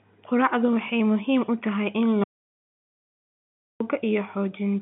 Quraacdu waxay muhiim u tahay in xoogga iyo xoojinta